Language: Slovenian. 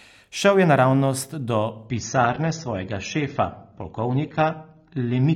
Šel je naravnost do pisarne svojega šefa, polkovnika Lemitova.